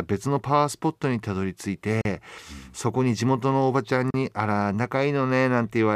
別のパワースポットにたどり着いて、うん、そこに地元のおばちゃんに「あら仲いいのね」なんて言わ